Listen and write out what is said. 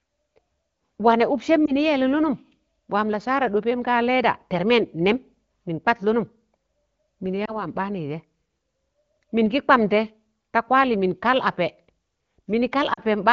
wanẹ ụksẹm mini yẹlụlụnụm, wam lasara ɗọpẹim ka leda tẹrmẹn nẹm, min kwat lụnụm, miniya wam baanụi jẹ mini gi kwamtẹ ta kwali, min kal apẹ mini kal apẹm